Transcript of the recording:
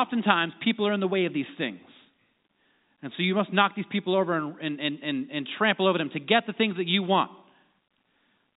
oftentimes, people are in the way of these things. And so you must knock these people over and, and, and, and, trample over them to get the things that you want.